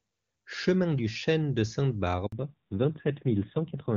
Chemin du Chêne de Sainte-Barbe, vingt-sept mille cent